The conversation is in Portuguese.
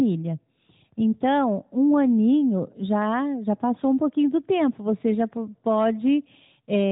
família. Então, um aninho já já passou um pouquinho do tempo. Você já pode